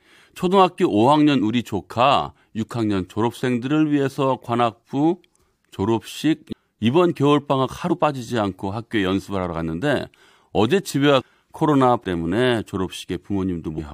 초등학교 5학년 우리 조카 6학년 졸업생들을 위해서 관악부 졸업식 이번 겨울방학 하루도 빠지지 않고 학교에 연습을 하러 갔는데 어제 집에 와서 코로나 때문에 졸업식에 부모님도 못